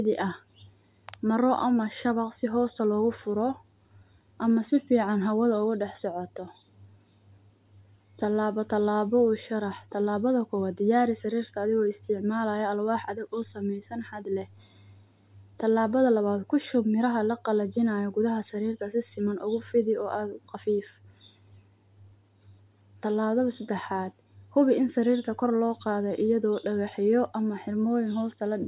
ah . Maro ama shabaq si hosta loogu furo ama si fiican hawada uga dhax socoto . Tallaabo tallaabo u sharax ; Tallaabada kowaad ;Diyaari sariirta adigoo isticmalaya alwaax adag oo sameysan xad leh. Tallaabda labaad ;Ku shub miraha la qallajinaayo gudaha sariirta si siman u fidi oo u qafiif. Tallaabada seddaxaad ;Hubi in sariirta kor loo qaade iyadoo dhagaxyo ama xirmooyin hoosta la